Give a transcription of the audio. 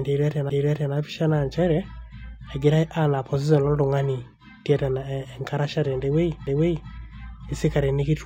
endelea tena pisha naa nchere egirae anap osesen lolotungani tiatua enkarasha tende wuei isikarini